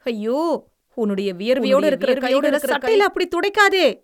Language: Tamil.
ஐயோ. உன்னுடைய வியர்வையோட இருக்குற கைகள சட்டையில அப்படித் தொடைக்காதே.